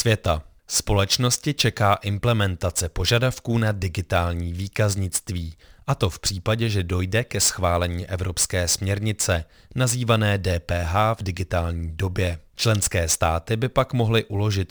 světa. Společnosti čeká implementace požadavků na digitální výkaznictví, a to v případě, že dojde ke schválení evropské směrnice, nazývané DPH v digitální době. Členské státy by pak mohly uložit